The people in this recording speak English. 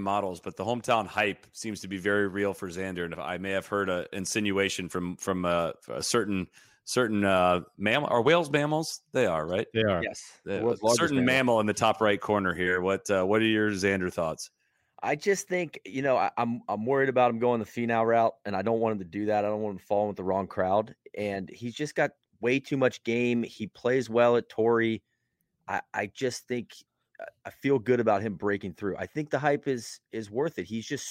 models, but the hometown hype seems to be very real for Xander. And I may have heard an insinuation from from a, a certain certain uh, mammal are whales mammals? They are, right? They are. Yes. The certain mammal. mammal. in the top right corner here. What uh, what are your Xander thoughts? I just think you know I, am I'm, I'm worried about him going the female route, and I don't want him to do that. I don't want him to fall with the wrong crowd, and he's just got way too much game. He plays well at Torrey. I, I just think I feel good about him breaking through. I think the hype is is worth it. He's just